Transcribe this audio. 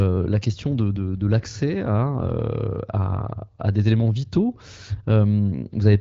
la question de, l'accès à, à, à, des éléments vitaux. vous avez